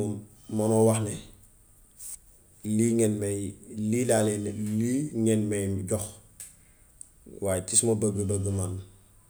moom mënoo wax ni lii ngeen may, lii laa leen, lii ngeen may jox. Waaye ci sama bëgg-bëgg man